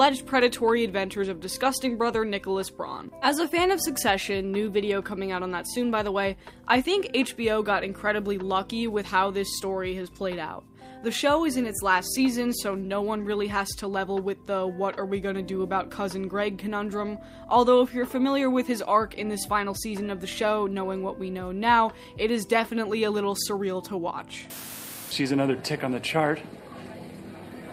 alleged predatory adventures of disgusting brother Nicholas Braun. As as a fan of Succession, new video coming out on that soon by the way, I think HBO got incredibly lucky with how this story has played out. The show is in its last season, so no one really has to level with the what are we gonna do about cousin Greg conundrum, although if you're familiar with his arc in this final season of the show, knowing what we know now, it is definitely a little surreal to watch. She's another tick on the chart.